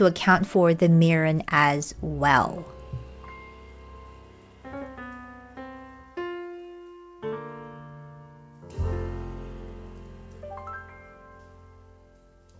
account for the mirin as well.